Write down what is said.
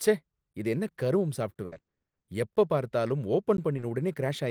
ச்சே, இது என்ன கருமம் சாஃப்ட்வேர்! எப்ப பார்த்தாலும் ஓபன் பண்ணின உடனே கிராஷ்